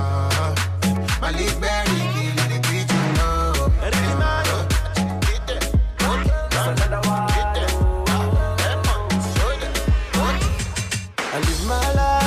Ah, my leaf the you know. Ah, I live ah, my life